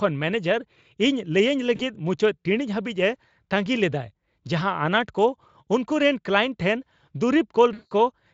manager ᱤᱧ ᱞᱟᱹᱭᱟᱹᱧ ᱞᱟᱹᱜᱤᱫ ᱢᱩᱪᱟᱹᱫ ᱴᱤᱲᱤᱡ ᱦᱟᱹᱵᱤᱡ ᱮ ᱛᱟᱺᱜᱤ ᱞᱮᱫᱟᱭ ᱡᱟᱦᱟᱸ ᱟᱱᱟᱴ ᱠᱚ ᱩᱱᱠᱩᱨᱮᱱ ᱠᱞᱟᱭᱮᱱᱴ ᱴᱷᱮᱱ ᱫᱩᱨᱤᱵ ᱠᱳᱞ ᱨᱮᱠᱚ